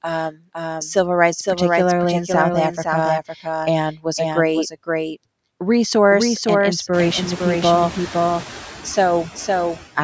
um, civil rights, particularly in South Africa, and was a great resource and inspiration to people. So